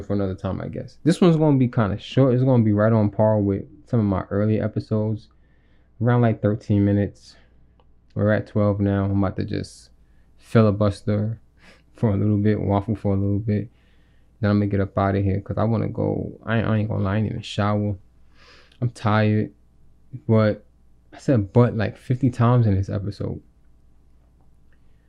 for another time, I guess. This one's gonna be kind of short. It's gonna be right on par with some of my earlier episodes, around like 13 minutes. We're at 12 now. I'm about to just filibuster for a little bit, waffle for a little bit. Then I'm gonna get up out of here because I wanna go. I ain't, I ain't gonna lie, I the shower. I'm tired, but I said but like 50 times in this episode.